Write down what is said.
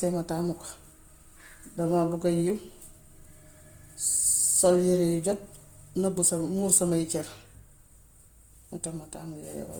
ma taamu ko, damaa bugg a yiw, sol yëre yu jot, nëbb sama, muur samay cër. Moo tax ma taamu yërey